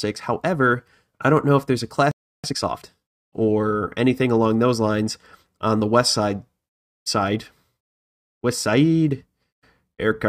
However, I don't know if there's a classic soft or anything along those lines on the west side side. West side Eric